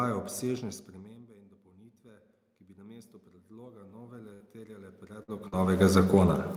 uvaja obsežne spremembe in dopolnitve, ki bi namesto predloga novele terjale predlog novega zakona.